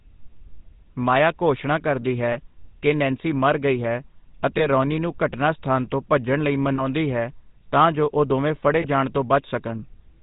ਮਾਇਆ ਘੋਸ਼ਣਾ ਕਰਦੀ ਹੈ ਕਿ ਨੈਂਸੀ ਮਰ ਗਈ ਹੈ ਅਤੇ ਰੌਨੀ ਨੂੰ ਘਟਨਾ ਸਥਾਨ ਤੋਂ ਭੱਜਣ ਲਈ ਮਨਾਉਂਦੀ ਹੈ ਤਾਂ ਜੋ ਉਹ ਦੋਵੇਂ ਫੜੇ ਜਾਣ ਤੋਂ ਬਚ ਸਕਣ।